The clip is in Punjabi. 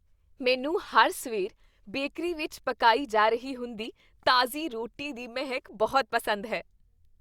ਮੈਨੂੰ ਹਰ ਸਵੇਰ ਬੇਕਰੀ ਵਿੱਚ ਪਕਾਈ ਜਾ ਰਹੀ ਹੁੰਦੀ ਤਾਜ਼ੀ ਰੋਟੀ ਦੀ ਮਹਿਕ ਬਹੁਤ ਪਸੰਦ ਹੈ।